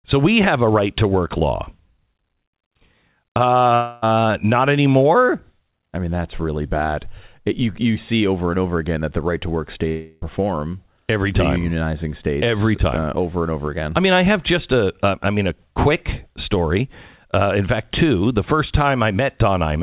So we have a right to work law. Uh, not anymore. I mean, that's really bad. It, you, you see over and over again that the right to work states outperform every time unionizing states every time uh, over and over again. I mean, I have just a uh, I mean a quick story. Uh, in fact, two. The first time I met Don Imus,